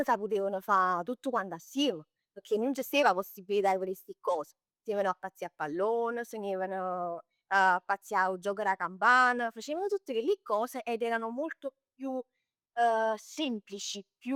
s' 'a putevan fa tutt quant assiem, pecchè nun c' stev 'a possibilità 'e verè sti cos. S' mettevn a pazzià a pallon, se ne jeven a pazzià 'o gioco d' 'a campan. Facevn tutt chelli cos che erano molto più semplici,